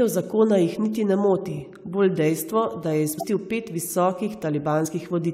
zakona jih niti ne moti, bolj dejstvo, da je izpustil pet visokih talibanskih